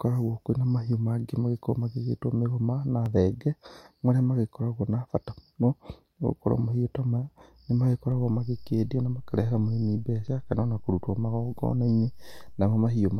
ũgĩkoragwo kwĩ na mahiũ mangĩ magĩkorwo magĩgĩtwo mũgoma na thenge, marĩa magĩkoragwo na bata mũno gũkorwo magĩtoma, nĩ magĩkoragwo magĩkĩendio na makarehera mũrĩmi mbeca kana kũrutwo magongona-inĩ, namo mahiũ